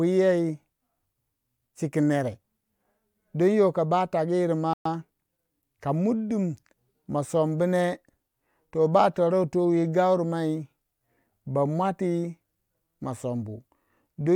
pwiyei cika nere don yo kaba tagu yorma ka murdun masombune to bataro to wi a gau rimai ba mwati masombu don